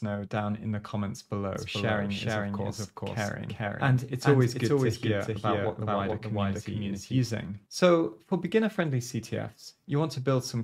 know down in the comments below. Sharing is, of course, caring. And it's always good to hear about what the wider community is using. So, for beginner friendly CTFs, you want to build some